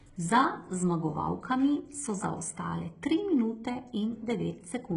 Za zmagovalkami so zaostale tri minute in devet